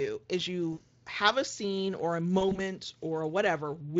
do is you have a scene or a moment or whatever with